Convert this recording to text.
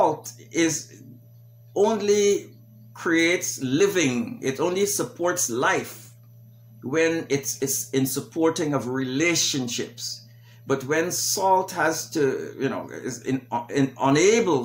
is only creates living, it only supports life when it's, it's in supporting of relationships. But when salt has to, you know, is in, in, unable